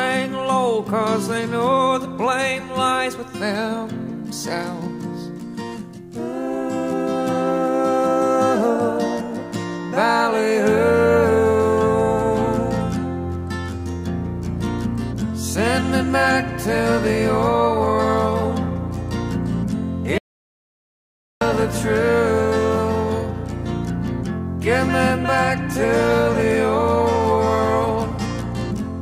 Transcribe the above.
hang low Cause they know the blame lies with themselves oh, Ballyhoo, Send me back to the old world In of the true Get me back to the old